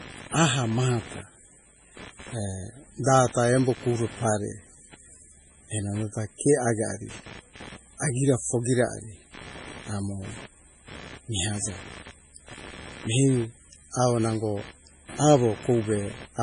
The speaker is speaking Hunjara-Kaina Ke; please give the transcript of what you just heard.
aha maha ta err data embo kuro pare enanga ta ke agari agira fogira amo mi aza mi awo nango awo kove